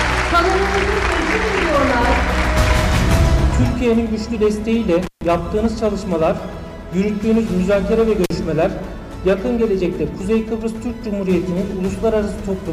kanalımızı sözü biliyorlar. Türkiye'nin güçlü desteğiyle yaptığınız çalışmalar, yürüttüğünüz müzakere ve görüşmeler, yakın gelecekte Kuzey Kıbrıs Türk Cumhuriyeti'nin uluslararası toplumun